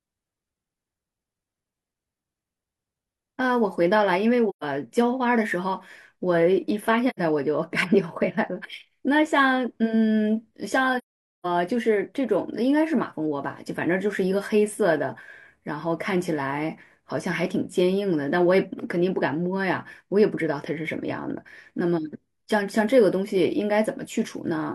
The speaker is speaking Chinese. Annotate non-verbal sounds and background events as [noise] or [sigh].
啊，我回到了，因为我浇花儿的时候，我一发现它，我就 [laughs] 赶紧回来了。那像，嗯，像呃，就是这种应该是马蜂窝吧，就反正就是一个黑色的，然后看起来好像还挺坚硬的，但我也肯定不敢摸呀，我也不知道它是什么样的。那么像像这个东西应该怎么去除呢？